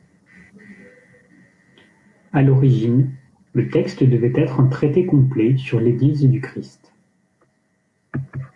À l'origine le texte devait être un traité complet sur l'Église du Christ'.